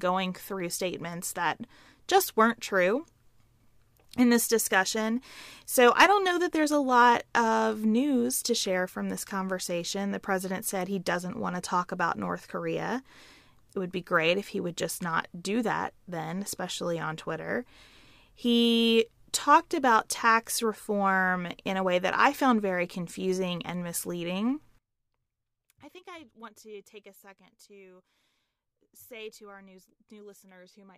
going through statements that just weren't true in this discussion. So I don't know that there's a lot of news to share from this conversation. The president said he doesn't want to talk about North Korea. It would be great if he would just not do that then, especially on Twitter. He talked about tax reform in a way that I found very confusing and misleading. I think I want to take a second to say to our news, new listeners who might